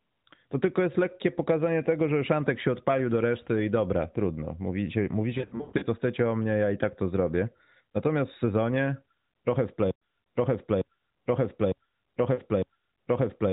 to tylko jest lekkie pokazanie tego, że Szantek się odpalił do reszty i dobra, trudno. Mówicie, mówicie, mówcie co chcecie o mnie, ja i tak to zrobię. Natomiast w sezonie, trochę w